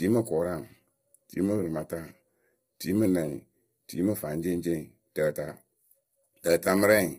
tiyi mɨ kʊra, tiyi mɨ pǝrɩmata, tiyi mɨ nɛŋ, tiyi mɨ faŋceŋceŋ, tǝta, tǝta mɨ rɛŋ,